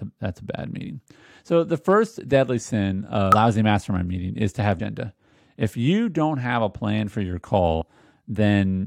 a that's a bad meeting. So the first deadly sin of lousy mastermind meeting is to have agenda. If you don't have a plan for your call, then